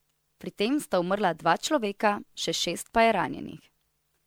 Pri tem sta umrla dva človeka, še šest pa je ranjenih.